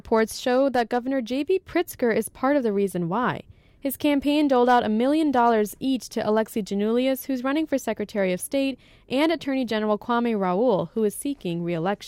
reports show that Governor J.B. Pritzker is part of the reason why. His campaign doled out a million dollars each to Alexi Giannoulias, who's running for Secretary of State, and Attorney General Kwame Raoul, who is seeking re-election.